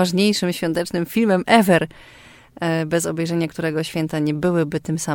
najważniejszym świątecznym filmem ever, bez obejrzenia którego święta nie byłyby tym